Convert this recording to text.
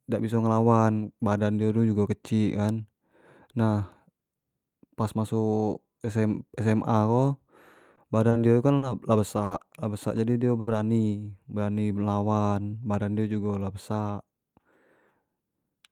dak biso melawan, badan dio tu jugo kecik kan, nah pas masuk sm- sma ko, badan dio kan lah besak, jadi dio berani, dio berani melawan, badan dio jugo lah besak